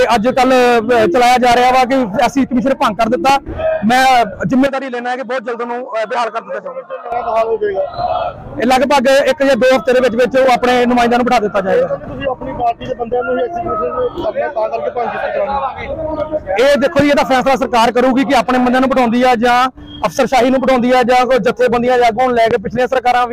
ਇਹ ਅੱਜ ਕੱਲ ਚਲਾਇਆ ਜਾ ਰਿਹਾ ਵਾ ਕਿ ਅਸੀਂ ਕਮਿਸ਼ਨ ਭੰਗ ਕਰ ਦਿੱਤਾ ਮੈਂ ਜ਼ਿੰਮੇਵਾਰੀ ਲੈਣਾ ਹੈ ਕਿ ਬਹੁਤ ਜਲਦ ਨੂੰ ਬਿਹਾਲ ਕਰ ਦਿੱਤਾ ਜਾਵੇਗਾ ਇਹ ਲਗਭਗ ਇੱਕ ਜਾਂ ਦੋ ਹਫ਼ਤੇ ਦੇ ਵਿੱਚ ਵਿੱਚ ਉਹ ਆਪਣੇ ਨੁਮਾਇੰਦਿਆਂ ਨੂੰ ਬਿਠਾ ਦਿੱਤਾ ਜਾਏਗਾ ਤੁਸੀਂ ਆਪਣੀ ਪਾਰਟੀ ਦੇ ਬੰਦਿਆਂ ਨੂੰ ਹੀ ਐਗਜ਼ੀਕਿਊਸ਼ਨ ਕਰਨਾ ਤਾਂ ਕਰਕੇ ਪੰਜ ਕੀਤਾ ਇਹ ਦੇਖੋ ਜੀ ਇਹਦਾ ਫੈਸਲਾ ਸਰਕਾਰ ਕਰੂਗੀ ਕਿ ਆਪਣੇ ਬੰਦਿਆਂ ਨੂੰ ਬਿਠਾਉਂਦੀ ਆ ਜਾਂ ਅਫਸਰਸ਼ਾਹੀ ਨੂੰ ਬਿਠਾਉਂਦੀ ਆ ਜਾਂ ਕੋਈ ਜਥੇਬੰਦੀਆਂ ਜਾਗੋਂ ਲੈ ਕੇ ਪਿਛਲੀਆਂ ਸਰਕਾਰਾਂ